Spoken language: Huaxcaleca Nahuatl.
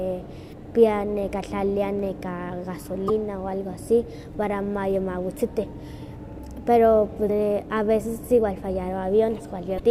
kipia tlalilia gasolina o algo así, para maya mawitzitih, pero pues ne aveces igual fallaroba aviones cuando ya wetzitiweh.